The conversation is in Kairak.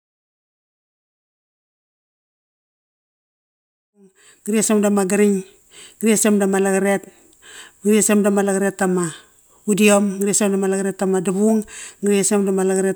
Ngariyesem dama sagak, Ngariyesem damudiom, Ngariyesem dama davung, Ngariyesem dama gring, Ngariyesem dama laqaret, Ngariyesem dama laqaret ama udiom, Ngariyesem dama laqaret ama davung, Ngariyesem dama laqaret